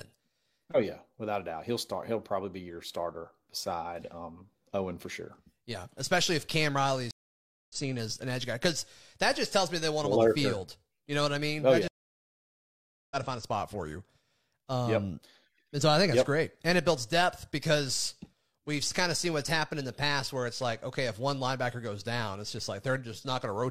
Oh yeah, without a doubt, he'll start. He'll probably be your starter beside um, Owen for sure. Yeah, especially if Cam Riley's seen as an edge guy, because that just tells me they want him on the field. You know what I mean? Oh, that yeah. just got to find a spot for you. Um, yep. And so I think that's yep. great, and it builds depth because we've kind of seen what's happened in the past where it's like, okay, if one linebacker goes down, it's just like they're just not going to